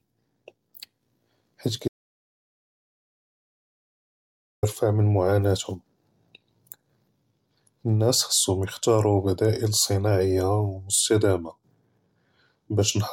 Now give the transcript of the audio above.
חֵית וּכִירְפַע מִן מְעַאנַאתְהוּם, אֶלְנַּאס חַאסְהוּם יְחְתַארוּ בַּדָאִיל צִינַעִיַּה מֻסְתַמַּרָה בַּאש